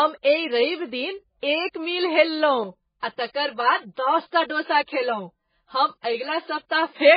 एहि रविदिन एक मील हेललहुँ आ तकर बाद दशटा डोसा खयलहुँ। हम अगिला सप्ताह